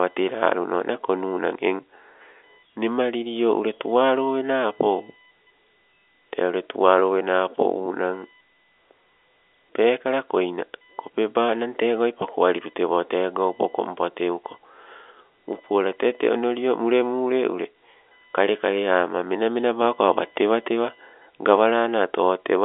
wate la alunno konnunano eng nemolilo tuwa ule lowena apou. Tee ule kopebanan, tegoi pake alilu. Tewo tego upokompo teuko upolate te onolio, mule mule ule kale kale ama mena menabako awa tewa tewa gawalanoto o,